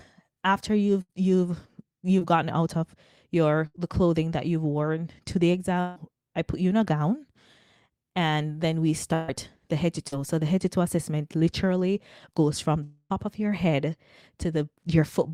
after you've, you've, you've gotten out of your the clothing that you've worn to the exam i put you in a gown and then we start the head to toe so the head to toe assessment literally goes from top of your head to the your foot